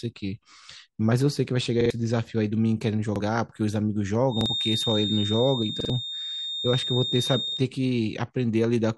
sei o quê. Mas eu sei que vai chegar esse desafio aí do menino querendo jogar, porque os amigos jogam, porque só ele não joga. Então, eu acho que eu vou ter, sabe, ter que aprender a lidar